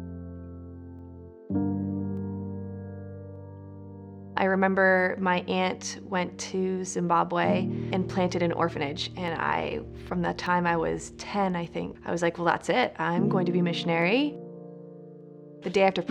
I remember my aunt went to Zimbabwe and planted an orphanage. And I, from the time I was 10, I think, I was like, well, that's it. I'm going to be missionary. The day after